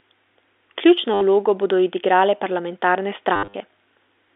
Ključno vlogo bodo odigrale parlamentarne stranke.